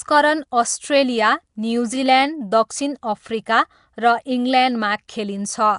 संस्करण Australia, New Zealand, दक्षिण Africa र इङ्ल्यान्डमा खेलिन्छ।